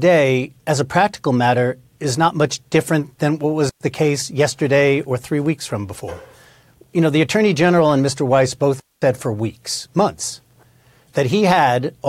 today, as a practical matter, is not much different than what was the case yesterday or three weeks from before. You know, the Attorney General and Mr. Weiss both said for weeks, months, that he had